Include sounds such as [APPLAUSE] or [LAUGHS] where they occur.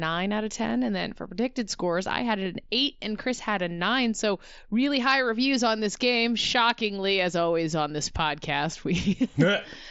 nine out of ten, and then for predicted scores, I had an eight and Chris had a nine. So really high reviews on this game. Shockingly, as always on this podcast, we [LAUGHS]